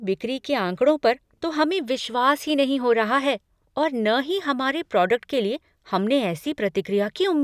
बिक्री के आँकड़ों पर तो हमें विश्वास ही नहीं हो रहा है और न ही हमारे प्रोडक्ट के लिए हमने ऐसी प्रतिक्रिया की